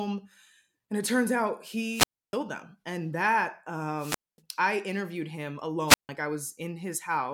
And it turns out he killed them. And that um, I interviewed him alone, like I was in his house,